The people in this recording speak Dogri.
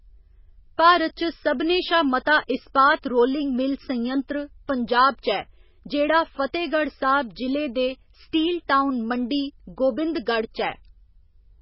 भारत च सभनें शा मता इस्पात रोलिंग मिल्ल संयंत्र पंजाब च ऐ, जेह्‌‌ड़ा फतेहगढ़ साहब जि'ले दे 'स्टील टाउन' मंडी गोबिंदगढ़ च ऐ।